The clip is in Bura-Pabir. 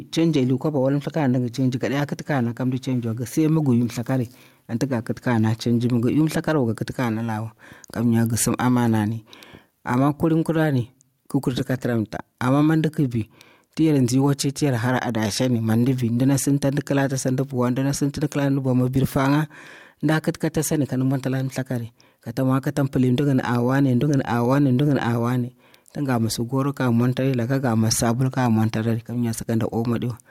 wala anadi odiya kiti kara hamtawa sai mi gir yu thakari, amma ka kitiwa kamnya gi sim amana, mi gir kita, amma kulin ki tiramta, wacci ni adashe ni, nda kit ka tasa ni mi vir fa nga ɗa mwantala thlakari, ka ta mwa kota pili, mdi gini apani, ga masti sabulu kara mwanta dage.